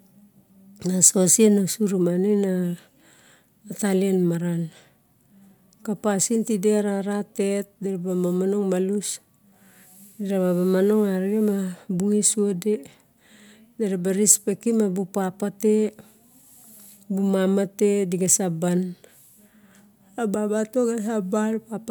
Na sosen tomine a talen marn, ka pasin tede a na tet deraba momong malus, deraba momong areg na bu esoda deraba respect em a lou papa te, bu mama te dega saban, a mamata gasa bane papa